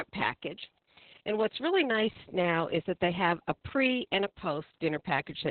package. And what's really nice now is that they have a pre and a post dinner package that